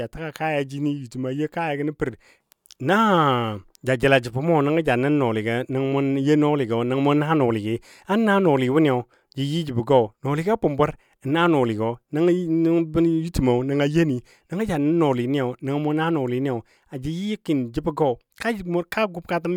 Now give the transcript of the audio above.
ja təga kaya jini yutəma you kayago nə per. Na ja jəla jəbɔ mo nəngɔ ja nan nɔɔligɔ nəngɔ mʊ you nɔɔligi nəngɔ mʊ naa nɔɔligi, an naa nɔɔli wʊnɨ ja yɨ jəbɔ gɔ nɔɔligɔ a bʊmbʊr n naa nɔɔligɔ nəngɔ yutəmɔ nəngɔ yenni nəngɔ ja nən nɔɔli niyo nəngɔ mʊ naa nɔɔliniyo jə yɨ kin jəbɔ go ka gubkatəm